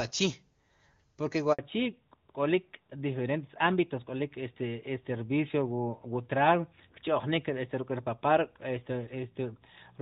wa'chi' porke wu achi' k'olik diferentes ámbitos k'olik este, este rvicio wu wu trago kch'ojnik ruk' rpapá este este